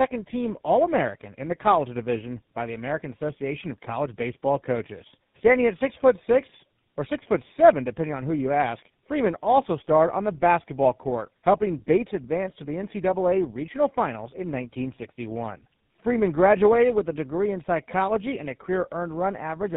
second team All American in the college division by the American Association of College Baseball Coaches. Standing at 6'6 or 6'7, depending on who you ask, Freeman also starred on the basketball court, helping Bates advance to the NCAA Regional Finals in 1961. Freeman graduated with a degree in psychology and a career earned run average